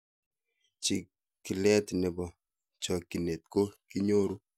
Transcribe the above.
Chig�let nepo chokchinet ko kinyoru